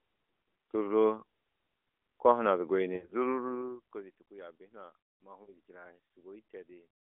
tûrroo, ko hunã du guyini, zûrko di tûku yaabi hunã ma hûi-ĩ du činai. Sûgoi tedi,